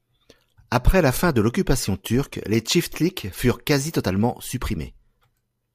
Après la fin de l'occupation turque, les tchiftliks furent quasi-totalement supprimés.